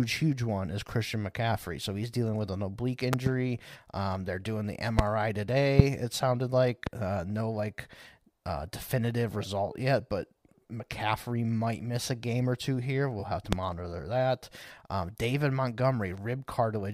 huge one is Christian McCaffrey. So he's dealing with an oblique injury. Um, they're doing the MRI today, it sounded like. Uh, no, like, uh, definitive result yet, but McCaffrey might miss a game or two here. We'll have to monitor that. Um, David Montgomery, rib cartilage